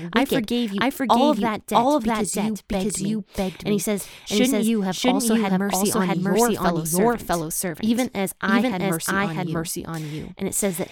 wicked. I forgave you all of that debt because you begged me. And he says, Shouldn't you have also had mercy on your fellow servant, even as I had mercy on you?